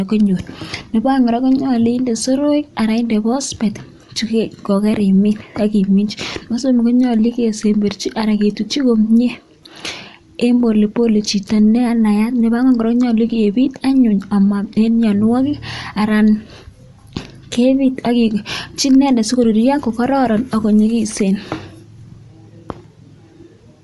anyun Nebo aeng konyalu inde soroik anan ko phosphate kogarimin agimin konyalu kosemberchi anan ketutyi komie en polepole chito nenayat nebo Gor genyalu kebit anyun ama en mianwagik Aran kebie icheken sikorurio kokararan akonyikisen